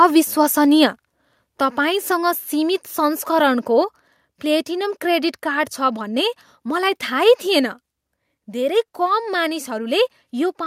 अविश्वसनीय! तपाईँसँग सीमित संस्करणको प्लेटिनम क्रेडिट कार्ड छ भन्ने मलाई थाहै थिएन। धेरै कम मानिसहरूले यो